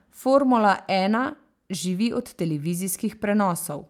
Formula ena živi od televizijskih prenosov.